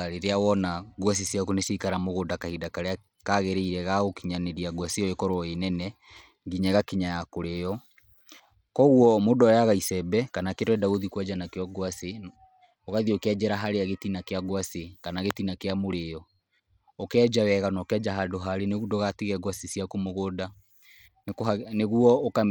rĩrĩa wona ngwacĩ ciaku nĩ ciaikara mũgũnda kahinda karĩa kagĩrĩire ga gũkinyanĩria ngwaci ĩyo ĩkorwo ĩ nene, nginya ĩgakinya ya kũrĩo, koguo mũndũ oyaga icembe kana kĩrĩa ũrenda gũthiĩ kwenja nakĩo ngwacĩ, ũgathiĩ ũkenjera harĩa gĩtina kĩa ngwaci kana gĩtina kĩa mũrĩo, ũkenja wega na ũkenja handũ harĩ nĩguo ndũgatige ngwacĩ ciaku mũgũnda, nĩguo